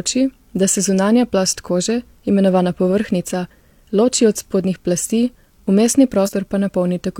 da se zunanja plast kože, imenovana povrhnjica, loči od spodnjih plasti, vmesni prostor pa napolni